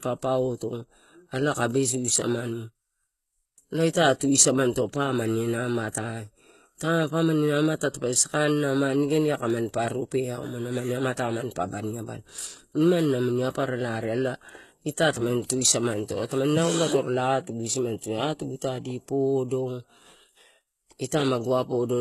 pauto elae kae besu isamani. Elai ita tusamanito pamani ena amatai. Ita pamani ena amata tape sakanina ma niganigakae rupea imani aman amatai ma baniabani nimani ramini aparalai elae tamani tusamanito tamani naulo atoro eh atagu isiman. Ita di podo, ita magu